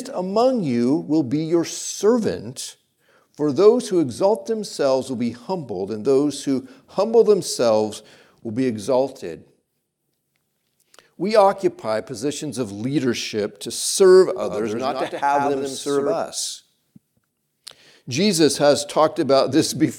among you will be your servant, for those who exalt themselves will be humbled, and those who humble themselves will be exalted. We occupy positions of leadership to serve others, not to have them serve us. Jesus has talked about this before